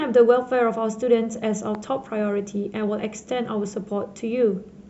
have the welfare of our students as our top priority and will extend our support to you